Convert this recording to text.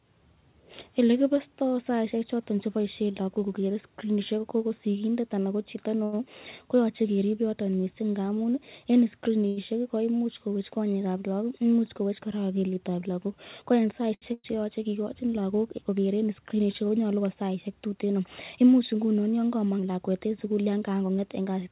Elekiboste saisyek choton cheboisyen lagok kogeren skrinishek ko sikindet anan ko chito neo koyoche korib yoton mising ngamun eng skrinishek koimuch kowech konyekab lagok, imuch kowech koraa akilitab lagok ko eng saisyek cheyochei kikochin lagok kogeren skrinishek koyoche ko saisyek tuteno ,ngunon yon kamang lakwet eng sukul yan kaan konget eng kasitab